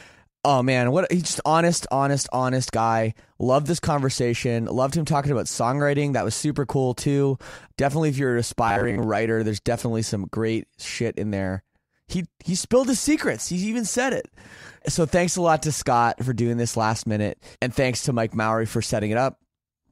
Oh man, what he's just honest, honest, honest guy. Loved this conversation. Loved him talking about songwriting. That was super cool too. Definitely, if you're an aspiring writer, there's definitely some great shit in there. He he spilled his secrets. He even said it. So thanks a lot to Scott for doing this last minute, and thanks to Mike Mowery for setting it up.